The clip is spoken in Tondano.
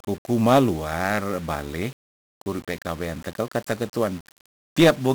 kumaluar bale kuri pe kawean tekel kata ketuan tiap bongi